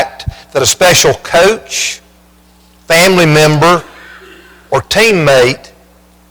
that a special coach, family member, or teammate